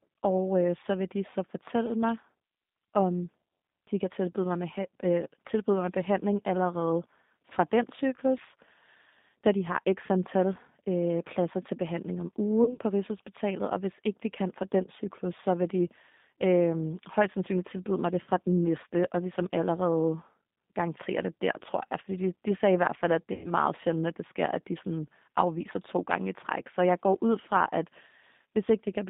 og øh, så vil de så fortælle mig, om de kan tilbyde mig, med, øh, tilbyde mig behandling allerede fra den cyklus, da de har x antal øh, pladser til behandling om ugen på Rigshospitalet, og hvis ikke de kan for den cyklus, så vil de øh, højst sandsynligt tilbyde mig det fra den næste, og ligesom allerede garantere det der, tror jeg. Fordi de, de sagde i hvert fald, at det meget sjældent, at det sker, at de sådan afviser to gange i træk. Så jeg går ud fra, at hvis ikke det kan